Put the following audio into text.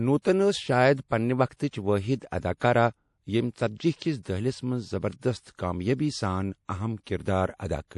نوتن ٲس شایَد پننہِ وقتٕچ وٲحِد اداکارہ ییٚمۍ ژتجی کِس دٔہلس منٛز زبردست کامیٲبی سان اہم کردار ادا